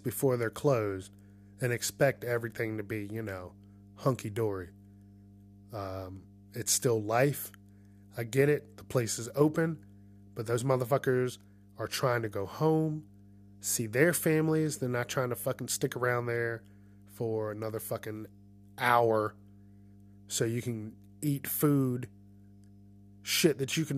before they're closed and expect everything to be, you know, hunky dory. Um, it's still life. I get it. The place is open, but those motherfuckers are trying to go home, see their families. They're not trying to fucking stick around there for another fucking hour so you can eat food, shit that you can